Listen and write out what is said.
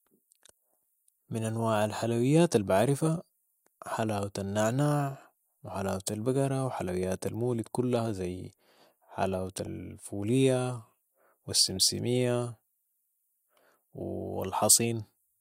من انواع الحلويات البعرفها حلاوة النعناع و حلاوة البقرة و حلويات المولد كلها زي حلاوة الفولية و السمسمية والحصين